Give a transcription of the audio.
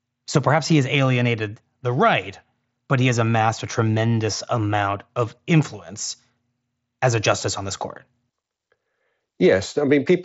So perhaps he has alienated the right but he has amassed a tremendous amount of influence as a justice on this court. Yes. I mean, people